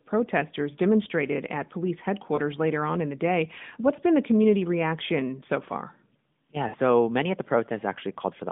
protesters demonstrated at police headquarters later on in the day. What's been the community reaction so far? Yeah, so many at the protests actually called for the